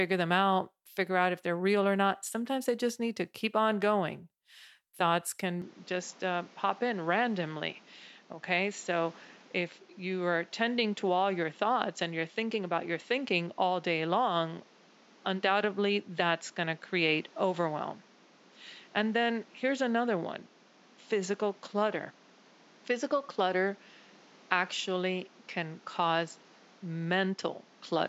them out, figure out if they're real or not. Sometimes they just need to keep on going thoughts can just uh, pop in randomly. Okay, so if you are tending to all your thoughts and you're thinking about your thinking all day long, undoubtedly that's going to create overwhelm. And then here's another one physical clutter. Physical clutter actually can cause mental clutter.